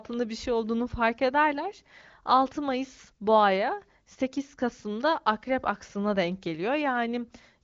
altında bir şey olduğunu fark ederler. 6 Mayıs boğaya, 8 Kasım'da akrep aksına denk geliyor. Yani